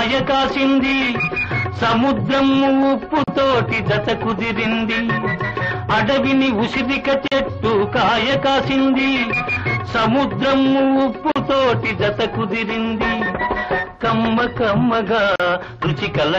కాసింది సముద్రం ఉప్పుతోటి దత కుదిరింది అడవిని ఉసిరిక చెట్టు కాయ కాసింది సముద్రం ఉప్పుతోటి జత కుదిరింది కమ్మ కమ్మగా రుచి